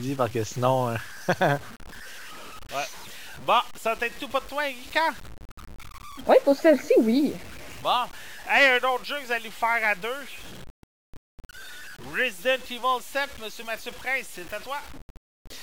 dit, parce que sinon. Euh, ouais. Bon, ça t'aide tout pour toi, Erika? Hein? Oui, pour celle-ci, oui. Bon. Hé, un autre jeu que vous allez faire à deux. Resident Evil 7, Monsieur Mathieu Prince, c'est à toi.